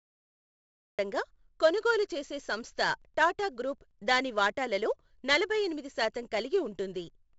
ఫలితంగా, కొనుగోలు చేసే సంస్థ టాటాగ్రూప్ దాని వాటాలలో నలభై ఎనిమిది శాతం కలిగి ఉంటుంది.